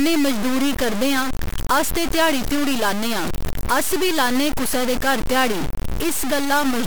अपने मजदूरी करदे आं, अस ते ध्याड़ी धूड़ी लान्ने आं, अस बी लान्ने कुसै दे घर घ्याड़ी इस गल्ला